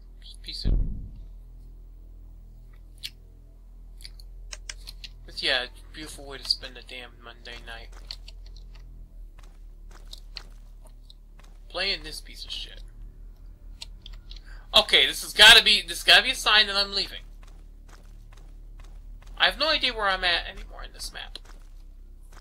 Piece of. But yeah, beautiful way to spend a damn Monday night. playing this piece of shit. Okay, this has got to be this got to be a sign that I'm leaving. I have no idea where I'm at anymore in this map.